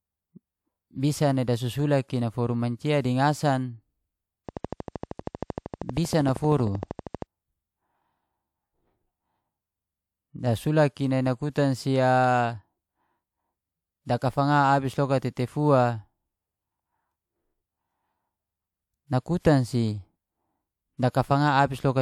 Misal e dasusulak i daforu mancia di ngasan, bisa naforu. Nasulak i nai nakutan si a dakafanga abis loka te teifua, nakutan si dakafanga abis loka